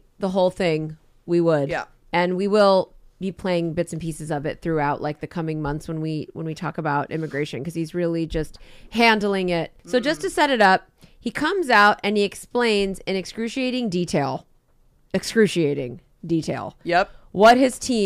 the whole thing, we would. Yeah. And we will be playing bits and pieces of it throughout like the coming months when we when we talk about immigration because he's really just handling it. Mm-hmm. So just to set it up, he comes out and he explains in excruciating detail, excruciating detail. Yep. What his team